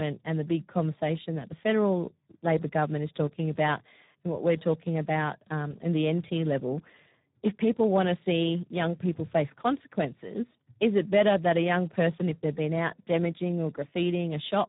and the big conversation that the federal Labor government is talking about and what we're talking about um, in the NT level. If people want to see young people face consequences, is it better that a young person, if they've been out damaging or graffiting a shop